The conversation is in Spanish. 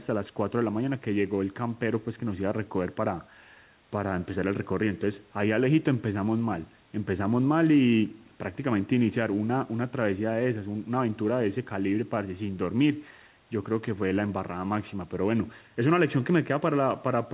hasta las 4 de la mañana que llegó el campero, pues que nos iba a recoger para, para empezar el recorrido. Entonces, ahí Alejito empezamos mal. Empezamos mal y prácticamente iniciar una, una travesía de esas, un- una aventura de ese calibre, parce, sin dormir. Yo creo que fue la embarrada máxima, pero bueno, es una lección que me queda para, la- para